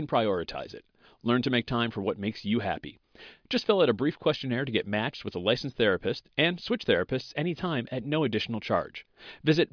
can prioritize it. Learn to make time for what makes you happy. Just fill out a brief questionnaire to get matched with a licensed therapist and switch therapists anytime at no additional charge. Visit